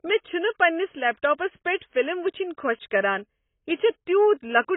مےٚ چھُنہٕ پنٛنس لیپ ٹاپس پیٹھ فلم وٕچھنۍ خۄش كران۔ یہ چھ تیوٗت لۄکٹ